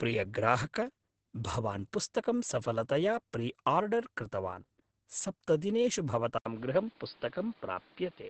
प्रियग्राहक भवान् पुस्तकं सफलतया प्रिआर्डर् कृतवान्, सप्तदिनेषु भवतां गृहं पुस्तकं प्राप्यते।